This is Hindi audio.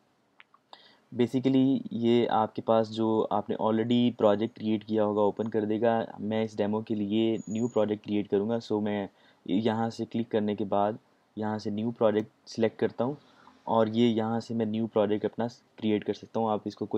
बेसिकली ये आपके पास जो आपने ऑलरेडी प्रोजेक्ट क्रिएट किया होगा ओपन कर देगा मैं इस डेमो के लिए न्यू प्रोजेक्ट क्रिएट करूँगा सो मैं यहाँ से क्लिक करने के बाद यहाँ से न्यू प्रोजेक्ट सिलेक्ट करता हूँ और ये यहाँ से मैं न्यू प्रोजेक्ट अपना क्रिएट कर सकता हूँ आप इसको